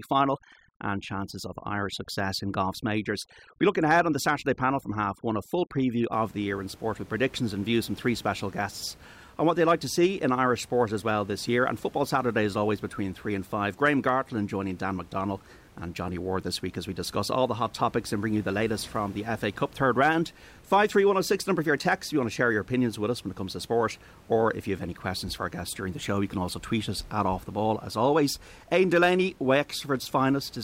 final, and chances of Irish success in golf's majors. We'll be looking ahead on the Saturday panel from half one, a full preview of the year in sport with predictions and views from three special guests on what they'd like to see in Irish sport as well this year. And Football Saturday is always between three and five. Graham Gartland joining Dan McDonnell and Johnny Ward this week as we discuss all the hot topics and bring you the latest from the FA Cup third round. 53106 number of your text if you want to share your opinions with us when it comes to sport or if you have any questions for our guests during the show you can also tweet us at Off The Ball as always. Aidan Delaney, Wexford's finest is